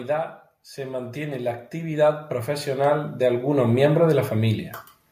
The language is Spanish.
actualidad se mantiene la actividad profesional de algunos miembros de la familia.